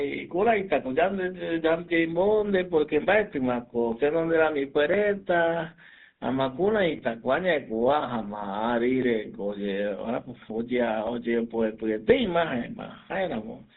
jei kuraita ko yayemonde porque mbaeti ma ko tenonde rami ipuereta jaema kuraita ko añae ko vuaja ma arire ko oyepoepi eteima jaema jaeramo